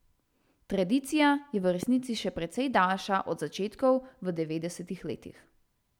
Tradicija je v resnici še precej daljša od začetkov v devetdesetih letih.